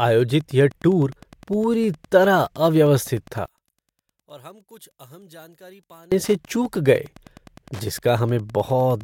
आयोजित यह टूर पूरी तरह अव्यवस्थित था और हम कुछ अहम जानकारी पाने से चूक गए जिसका हमें बहुत